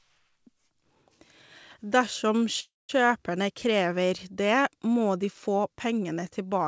- Dersom kjøperne krever det, må de få pengene tilbake,